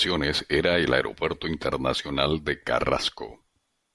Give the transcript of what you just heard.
operaciones era el Aeropuerto Internacional de Carrasco.